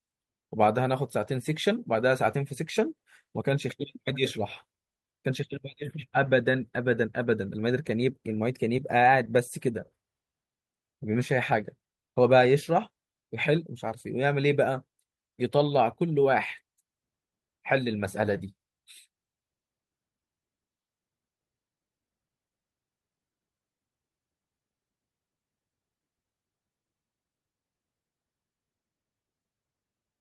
وبعدها ناخد ساعتين سيكشن وبعدها ساعتين في سيكشن وما كانش يخلي حد يشرح ما كانش يخلي حد يشرح ابدا ابدا ابدا المعيد كان يبقى المعيد كان يبقى قاعد بس كده ما بيعملوش اي حاجه هو بقى يشرح ويحل ومش عارف ايه ويعمل ايه بقى يطلع كل واحد حل المساله دي